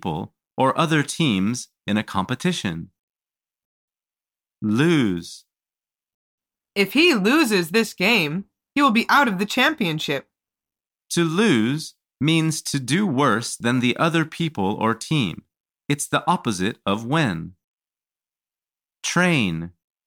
people or other teams in a competition. Lose. If he loses this game, he will be out of the championship. To lose means to do worse than the other people or team. It's the opposite of win. Train.